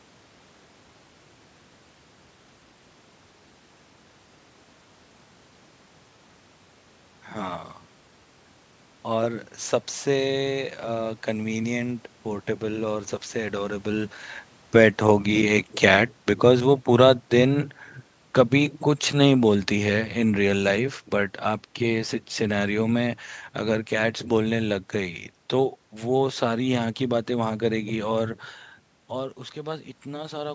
हाँ और सबसे कन्वीनियंट पोर्टेबल और सबसे एडोरेबल पेट होगी एक कैट बिकॉज वो पूरा दिन कभी कुछ नहीं बोलती है इन रियल लाइफ बट आपके सिनेरियो में अगर कैट्स बोलने लग गई तो वो सारी यहाँ की बातें वहाँ करेगी और और उसके पास इतना सारा